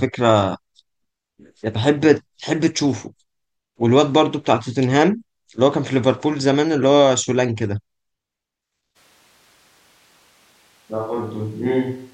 فكرة بحب تحب تشوفه والواد برضو بتاع توتنهام اللي هو كان في ليفربول زمان اللي هو سولانكي ده ده برضو مم.